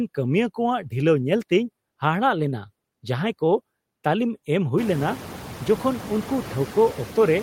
ᱤᱧ ᱠᱟᱹᱢᱤᱭᱟᱹ ᱠᱚᱣᱟᱜ ᱰᱷᱤᱞᱟᱹᱣ ᱧᱮᱞᱛᱮᱧ ᱦᱟᱦᱟᱲᱟᱜ ᱞᱮᱱᱟ ᱡᱟᱦᱟᱸᱭ ᱠᱚ ᱛᱟᱹᱞᱤᱢ ᱮᱢ ᱦᱩᱭ ᱞᱮᱱᱟ ᱡᱚᱠᱷᱚᱱ ᱩᱱᱠᱩ ᱴᱷᱟᱹᱣᱠᱟᱹ ᱚᱠᱛᱚ ᱨᱮ